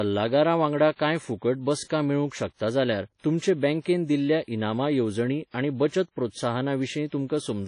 सल्लागारा वांगडा कांय फुकट बसका मेळूंक शकतात जाल्यार, तुमचे बँकेन दिल्ल्या इनामां येवजणीं आनी बचत प्रोत्साहनां विशीं तुमकां समजूं